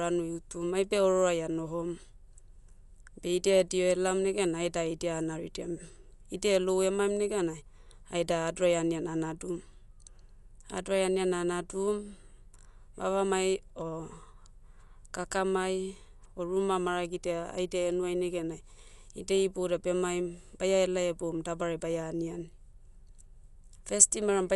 ranu iutum. Aibe ororoai anohom. Beh idia edio elam negena aida idia anaridiam. Idia elou emaim negenai, aida adrai anian anadum. Adrai anian anadum, vavamai o, kakamai, o ruma maragidia haidia henuai negenai, idia iboda bemaim, baia helai heboum dabarai baia aniani. Festim auram